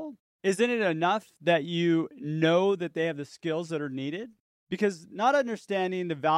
Isn't it enough that you know that they have the skills that are needed? because not understanding the